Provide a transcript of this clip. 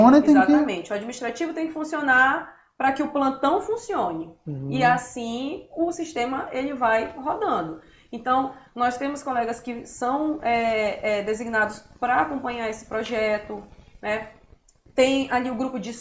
tem exatamente, que... o administrativo tem que funcionar para que o plantão funcione. Uhum. E assim o sistema ele vai rodando. Então, nós temos colegas que são é, é, designados para acompanhar esse projeto, né? Tem ali o grupo de